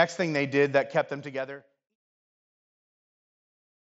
next thing they did that kept them together eating. Some of you